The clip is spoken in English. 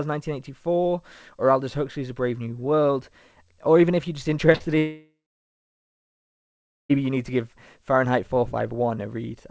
1984 or Aldous Huxley's A Brave New World, or even if you're just interested in maybe you need to give Fahrenheit 451 a read.